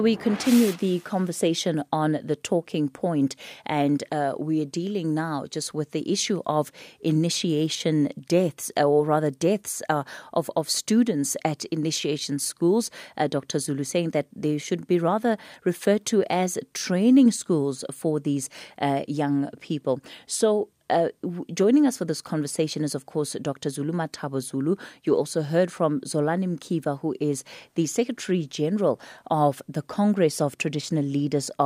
we continue the conversation on the talking point, and uh, we are dealing now just with the issue of initiation deaths, uh, or rather deaths uh, of of students at initiation schools. Uh, Dr. Zulu saying that they should be rather referred to as training schools for these uh, young people. So uh, w- joining us for this conversation is, of course, Dr. Zulumathabo Zulu. You also heard from Zolani Mkiva, who is the Secretary General of the Congress of Traditional Leaders